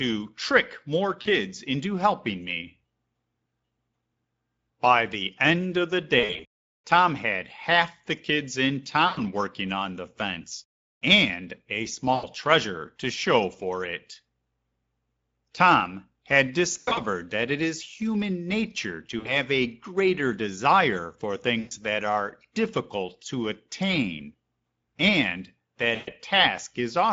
to trick more kids into helping me. By the end of the day, Tom had half the kids in town working on the fence and a small treasure to show for it. Tom had discovered that it is human nature to have a greater desire for things that are difficult to attain, and that task is